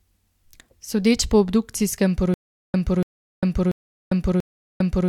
Sodeč po obdukcijskem poročilu